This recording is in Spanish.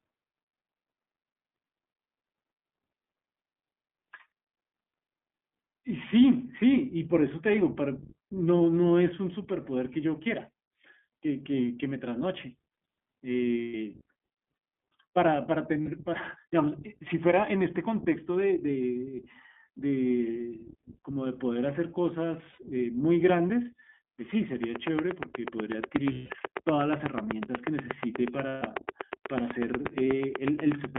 Y sí, sí, y por eso te digo, para- no, no es un superpoder que yo quiera, que, que, que me trasnoche. Eh, para, para tener, para, digamos, eh, si fuera en este contexto de, de, de como de poder hacer cosas eh, muy grandes, pues sí, sería chévere porque podría adquirir todas las herramientas que necesite para, para ser eh, el, el